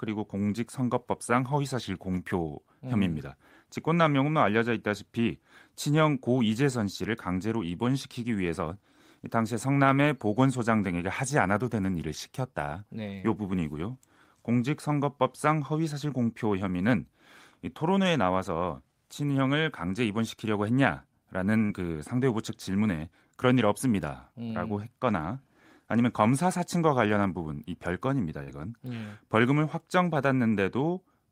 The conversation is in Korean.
그리고 공직선거법상 허위사실 공표 음. 혐의입니다. 직권남용 으로 알려져 있다시피 친형 고 이재선 씨를 강제로 입원시키기 위해서 당시 성남의 보건소장 등에게 하지 않아도 되는 일을 시켰다. 네. 요 부분이고요. 공직선거법상 허위사실 공표 혐의는 이 토론회에 나와서 친형을 강제 입원시키려고 했냐라는 그 상대 후보 측 질문에 그런 일 없습니다라고 음. 했거나 아니면 검사 사칭과 관련한 부분 이 별건입니다 이건 음. 벌금을 확정받았는데도